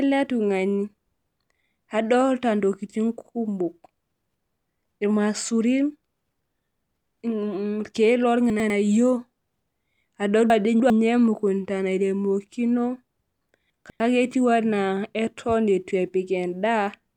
ele tungani ,edolita ntokiting kumok irmasurin, irkeek lornganayio adolita emukunta aniremokino kake etiu enaa eton eitu epik endaa